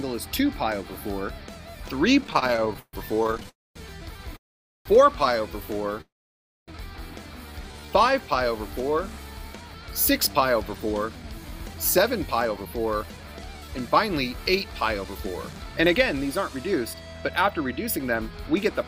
angle is two pi over four, three pi over four, four pi over four, five pi over four, six pi over four, seven pi over four, and finally 8 pi over 4. And again, these aren't reduced, but after reducing them, we get the